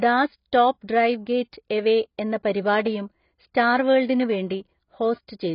Das top drive get away എന്ന പരിപാടിയും star വേൾടിനു വേണ്ടി ഹോസ്റ്റ് ചെയ്തു.